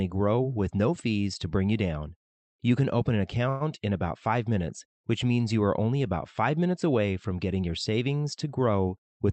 grow with no fees to bring you down. You can open an account in about five minutes, which means you are only about five minutes away from getting your savings to grow with